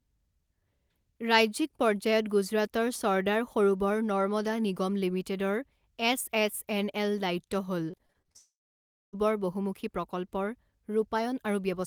ৰাজ্যিক পৰ্যায়ত গুজৰাটৰ চৰ্দাৰ সৰোবৰ নৰ্মদা নিগম লিমিটেডৰ এছ এছ এন এল দায়িত্ব হ'ল সৰোবৰ বহুমুখী প্ৰকল্পৰ ৰূপায়ণ আৰু